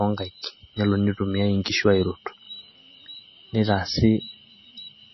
sii